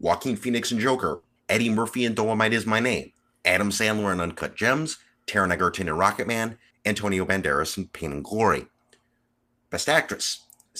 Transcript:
Joaquin Phoenix and Joker, Eddie Murphy and Dolomite Is My Name, Adam Sandler in Uncut Gems, Taron Egerton in Rocketman, Antonio Banderas in Pain and Glory. Best Actress,